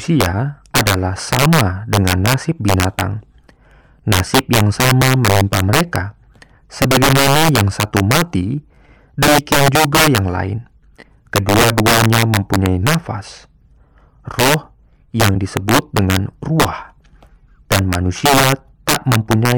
manusia adalah sama dengan nasib binatang, nasib yang sama menimpa mereka, sebagaimana yang satu mati, demikian juga yang lain. Kedua-duanya mempunyai nafas, roh yang disebut dengan ruah, dan manusia tak mempunyai